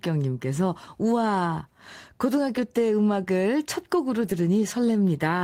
김옥경님께서 우와 고등학교 때 음악을 첫 곡으로 들으니 설렙니다.